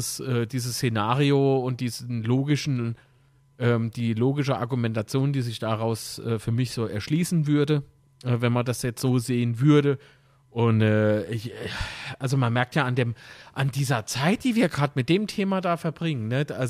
äh, dieses Szenario und diesen logischen, ähm, die logische Argumentation, die sich daraus äh, für mich so erschließen würde, äh, wenn man das jetzt so sehen würde, und äh, ich, also man merkt ja an dem, an dieser Zeit, die wir gerade mit dem Thema da verbringen, ne? also